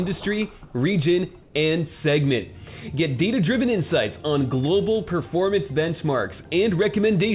industry, region, and segment. Get data driven insights on global performance benchmarks and recommendations